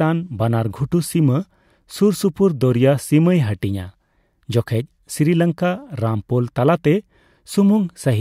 ᱵᱟᱱᱟᱨ ᱜᱷᱩᱴᱩ ᱥᱤᱢᱟᱹ ᱥᱳᱨᱥᱳᱯᱳᱨ ᱫᱚᱨᱭᱟ ᱥᱤᱢᱟᱹᱭ ᱦᱟᱹᱴᱤᱧᱟ, ᱡᱚᱠᱷᱮᱡ ᱥᱨᱤᱞᱚᱝᱠᱟ ᱨᱟᱢ ᱯᱳᱞ ᱛᱟᱞᱟᱛᱮ ᱥᱩᱢᱩᱝ ᱥᱟᱹᱦᱤᱡ